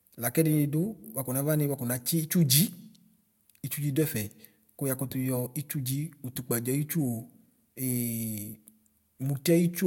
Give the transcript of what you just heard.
lakɛdini do wakɔ vani wakɔ natsɩ ɩtsʋdʒɩ ɩtsudʒɩ dʋ ɛƒɛ kʋ yakʋtʋ yɔ ɩtsʋdʒi ʋtʋkpadʒɩ ayʋtsʋo mʋti ayʋtsʋo